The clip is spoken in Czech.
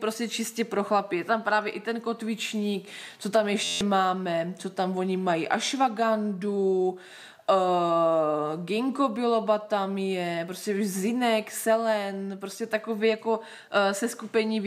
prostě čistě pro chlapy. Je tam právě i ten kotvičník, co tam ještě máme, co tam oni mají. Ašvagandu, uh, uh, ginkgo biloba tam je, prostě zinek, selen, prostě takové jako uh, seskupení